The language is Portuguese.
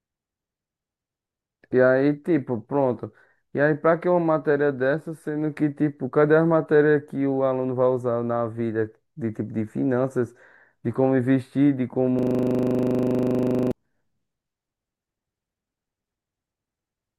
E aí, tipo, pronto. E aí, pra que uma matéria dessa, sendo que, tipo, cadê as matérias que o aluno vai usar na vida, de tipo, de finanças, de como investir, de